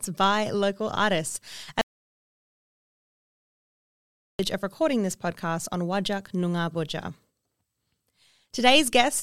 by local artists. As privilege of recording this podcast on Wajak Noongar Budja. Today's guest